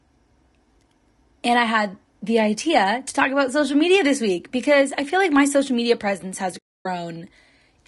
and I had the idea to talk about social media this week because I feel like my social media presence has grown